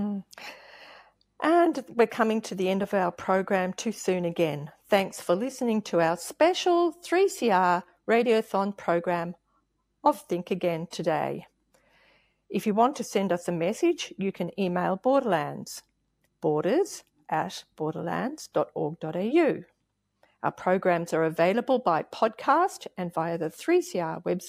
And we're coming to the end of our program too soon again. Thanks for listening to our special 3CR Radiothon program of Think Again today. If you want to send us a message, you can email Borderlands, Borders at borderlands.org.au. Our programs are available by podcast and via the 3CR